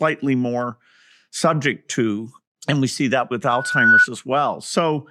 slightly more subject to. And we see that with Alzheimer's as well. So